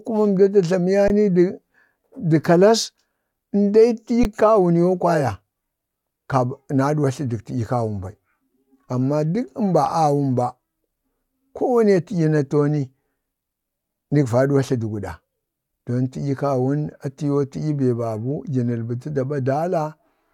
kuma nda jlamiya nii dək kalas, ata dai təɗyək kawun yoo kwaya kabə naɗwatlu dək taɗyak-kawun ɓai. amma dək əmba awun ba, ko wanee taɗya na too yoni niig vaɗwat ludu iigwɗa don taɗya kawun atiyoo bee babə ndiəlbətə da ɓa dala,